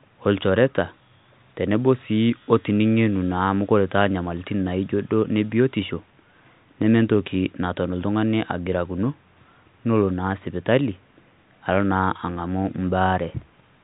o ilchoereta tenebo sii o tining'enu naa amu kore taa enyamalitin naa ejo doo ne biotisho nemee ntoki natoon iltung'ani ang'irakino lonoo na sipitali aloo naa ang'amu baare.